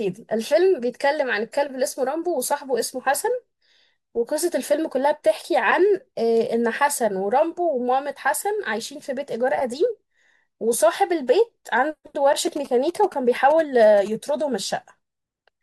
سيدي الفيلم بيتكلم عن الكلب اللي اسمه رامبو وصاحبه اسمه حسن وقصة الفيلم كلها بتحكي عن آه، إن حسن ورامبو ومامة حسن عايشين في بيت إيجار قديم وصاحب البيت عنده ورشة ميكانيكا وكان بيحاول آه، يطرده من الشقة